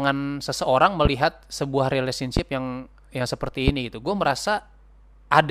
pandangan seseorang melihat sebuah relationship yang yang seperti ini gitu, gue merasa